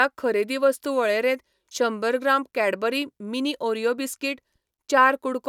खरेदी वस्तू वळेरेंत शंबर gram Cadbury mini Oreo biscuit, चार कु़डको